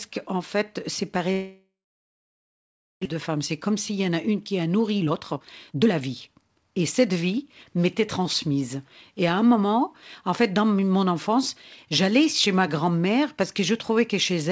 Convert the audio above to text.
en fait, séparer deux femmes. C'est comme s'il y en a une qui a nourri l'autre de la vie. Et cette vie m'était transmise. Et à un moment, en fait, dans mon enfance, j'allais chez ma grand-mère parce que je trouvais que chez